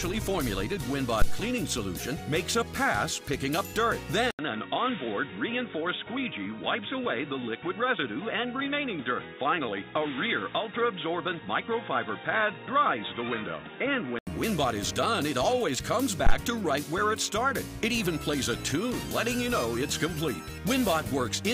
formulated Winbot cleaning solution makes a pass picking up dirt. Then an onboard reinforced squeegee wipes away the liquid residue and remaining dirt. Finally, a rear ultra-absorbent microfiber pad dries the window. And when WinBot is done, it always comes back to right where it started. It even plays a tune, letting you know it's complete. WinBot works